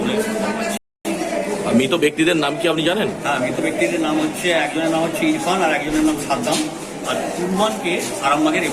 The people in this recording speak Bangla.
বলে মৃত ব্যক্তিদের নাম কি আপনি জানেন হ্যাঁ মৃত ব্যক্তিদের নাম হচ্ছে একজনের নাম হচ্ছে ইরফান আর একজনের নাম সাদ্দাম আর কুরবানকে আরামবাগে